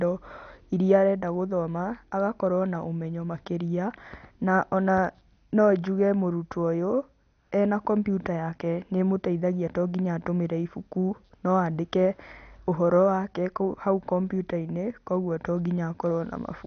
indo iria arenda gũthoma, agakorwo na ũmenyo makĩria, na ona no njuge mũrutwo ũyu, ena kombyuta yake, nĩmũteithagia to nginya atũmĩre ibuku no andĩke ũhoro wake kũu hau kombyutainĩ, koguo tonginya akorwo na